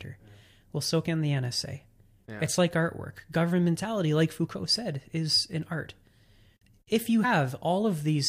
We'll soak in the NSA. Yeah. It's like artwork. Governmentality, like Foucault said, is an art. If you have all of these